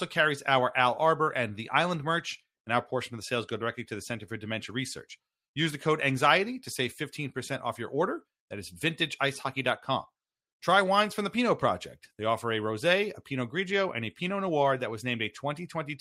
carries our Al Arbour and the Island merch, and our portion of the sales go directly to the Center for Dementia Research. Use the code ANXIETY to save 15% off your order. That is VintageIceHockey.com. Try wines from the Pinot Project. They offer a rosé, a Pinot Grigio, and a Pinot Noir that was named a 2022